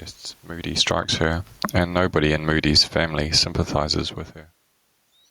Moody strikes her, and nobody in Moody's family sympathises with her.